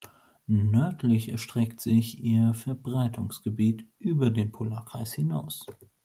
Nördlich erstreckt sich ihr Verbreitungsgebiet über den Polarkreis hinaus.